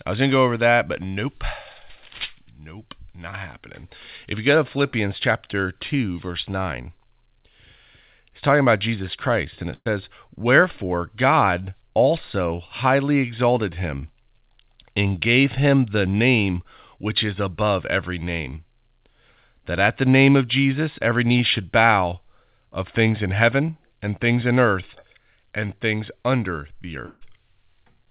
I was going to go over that, but nope. Nope, not happening. If you go to Philippians chapter 2, verse 9, it's talking about Jesus Christ, and it says, Wherefore God also highly exalted him and gave him the name which is above every name, that at the name of Jesus every knee should bow of things in heaven and things in earth and things under the earth.